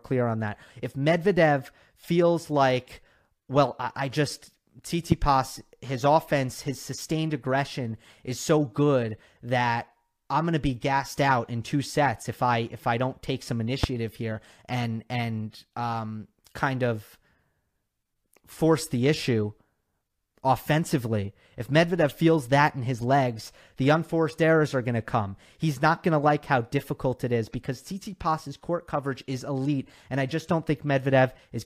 clear on that. If Medvedev feels like well, I, I just Tsitsipas, his offense, his sustained aggression is so good that I'm going to be gassed out in two sets if I if I don't take some initiative here and and um, kind of force the issue offensively. If Medvedev feels that in his legs, the unforced errors are going to come. He's not going to like how difficult it is because Tsitsipas's court coverage is elite, and I just don't think Medvedev is